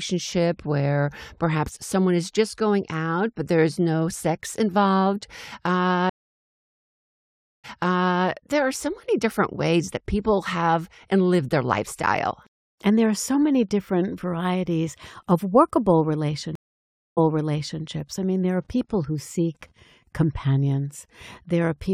relationship where perhaps someone is just going out, but there's no sex involved. Uh, there are so many different ways that people have and live their lifestyle. And there are so many different varieties of workable relationships. I mean, there are people who seek companions, there are